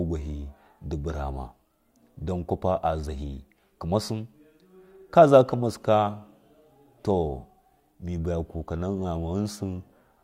wuwagwahi ndɨ burama don kwafa zahi kɨmasi ka za kɨnwaka to miya baya kuka nama ghɨnsɨ,